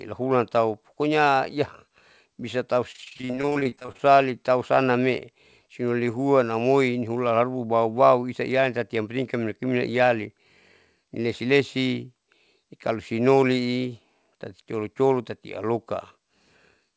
lahulan tau pokoknya bisatau sinoli tau sali tausan name sinoli huan amoin hularu baubau isaialin tati yang penting siamnokimina iali, ilesi lesi ikalo sinolii tati colucolu tati ialoka